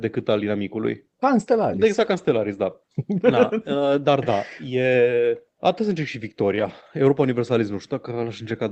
decât al inamicului. Ca în Stellaris. exact ca în Stellaris, da. da. Dar da, e... Atât să încerc și Victoria. Europa Universalis nu știu dacă l-aș încerca,